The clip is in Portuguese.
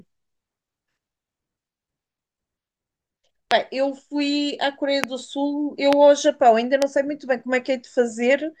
Bem, eu fui à Coreia do Sul, eu ao Japão, ainda não sei muito bem como é que hei de fazer,